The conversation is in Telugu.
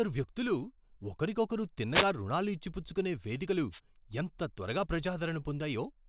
వ్యక్తులు ఒకరికొకరు తిన్నగా రుణాలు ఇచ్చి పుచ్చుకునే వేదికలు ఎంత త్వరగా ప్రజాదరణ పొందాయో